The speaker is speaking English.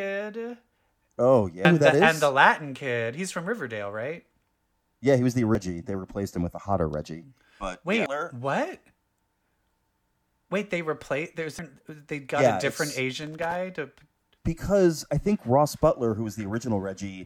kid. Oh yeah, know who that the, is? and the Latin kid. He's from Riverdale, right? Yeah, he was the original Reggie. They replaced him with a hotter Reggie. But wait, yeah, Butler. What? Wait, they replaced. There's different. They got yeah, a different Asian guy to. because I think Ross Butler, who was the original Reggie,